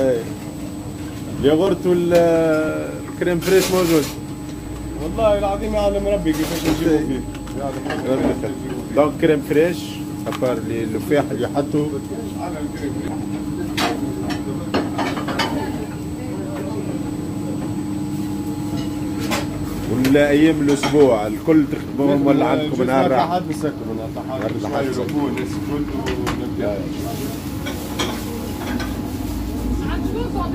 اي الياغورت والكريم فريش موجود والله العظيم يعلم ربي كيفاش نجيبو فيه يعلم ربي دونك كريم فريش ابار الفاح اللي حطوا ولا ايام الاسبوع الكل تخدمهم ولا عندكم نهار راحه؟ ونبدا